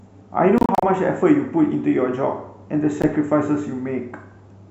I know how much effort you put into your job and the sacrifices you make